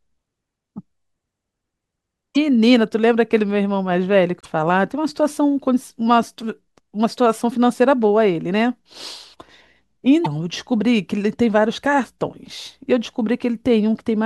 Menina, tu lembra aquele meu irmão mais velho que falado? Tem uma situação, con- uma, situ- uma situação financeira boa ele, né? Então, eu descobri que ele tem vários cartões. E eu descobri que ele tem um que tem mais